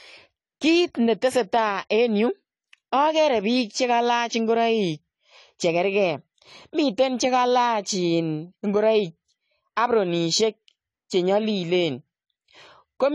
Kit ne tesetai en Yuu agere biik che kaliach ingoraik che kergei , miten che kalaach in ingoroik appronishek che nyalilen